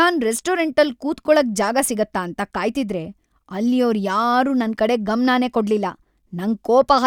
ನಾನ್ ರೆಸ್ಟೋರಂಟಲ್ಲ್ ಕೂತ್ಕೊಳಕ್‌ ಜಾಗ ಸಿಗತ್ತಾ ಅಂತ ಕಾಯ್ತಿದ್ರೆ ಅಲ್ಲಿಯೋರ್ಯಾರೂ ನನ್ ಕಡೆ ಗಮ್ನನೇ ಕೊಡ್ಲಿಲ್ಲ, ನಂಗ್‌ ಕೋಪ